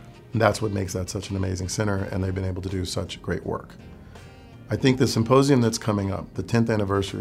And that's what makes that such an amazing center, and they've been able to do such great work. I think the symposium that's coming up, the 10th anniversary